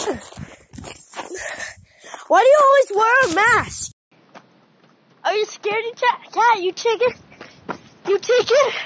Why do you always wear a mask? Are you scared, you cat? Cat, you chicken? You chicken?